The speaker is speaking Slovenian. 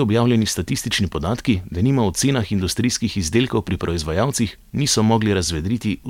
objavljeni statistični podatki, denimo o cenah industrijskih izdelkov pri proizvajalcih, niso mogli razvedriti